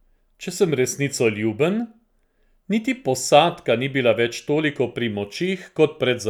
Če sem resnicoljuben, niti posadka ni bila več toliko pri močeh kot pred